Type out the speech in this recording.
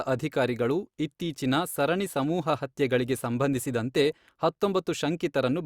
ಅಧಿಕಾರಿಗಳು ಇತ್ತೀಚಿನ ಸರಣಿ ಸಮೂಹಹತ್ಯೆಗಳಿಗೆ ಸಂಬಂಧಿಸಿದಂತೆ ಹತ್ತೊಂಬತ್ತು ಶಂಕಿತರನ್ನು